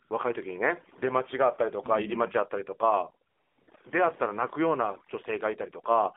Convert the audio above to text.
若い時にね、出待ちがあったりとか、入り待ちあったりとか、うん、出会ったら泣くような女性がいたりとか、